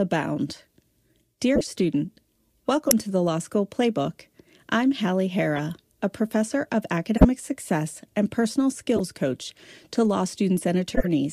Abound. Dear Student, Welcome to the Law School Playbook. I'm Hallie Hara, a professor of academic success and personal skills coach to law students and attorneys.